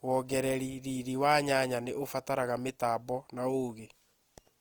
Wongereri riri wa nyanya niurabatara mĩtambo na ũgi